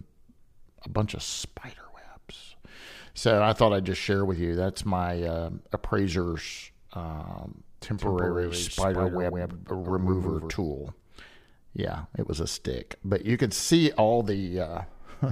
a bunch of spider webs. So I thought I'd just share with you. That's my uh, appraiser's um, temporary spider web remover tool yeah, it was a stick, but you could see all the uh,